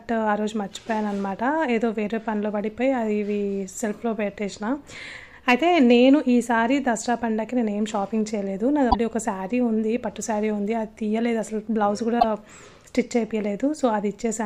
but ఆ రోజు మర్చిపోయాను అనమాట ఏదో వేరే పనిలో పడిపోయి అది ఇవి సెల్ఫ్లో పెట్టేసిన అయితే నేను ఈసారి దసరా పండగకి నేను ఏం షాపింగ్ చేయలేదు నాది ఆల్రెడీ ఒక శారీ ఉంది పట్టు శారీ ఉంది అది తీయలేదు అసలు బ్లౌజ్ కూడా స్టిచ్ చేయలేదు సో అది ఇచ్చేసాను